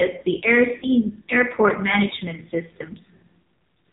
the 'AirScene' Airport Management systems.